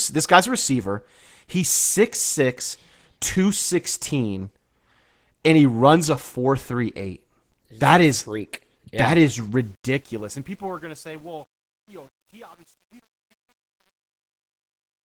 this guy's a receiver, he's 6'6", 216, and he runs a 4.38. That is freak. Yeah. That is ridiculous. And people are going to say, well, you know, he obviously he didn't he couldn't crack the lineup in Alabama.